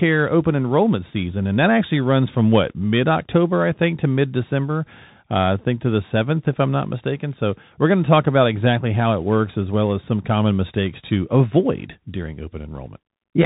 open enrollment season, and that actually runs from what mid October, I think, to mid December. Uh, I think to the 7th, if I'm not mistaken. So we're going to talk about exactly how it works as well as some common mistakes to avoid during open enrollment. Yeah,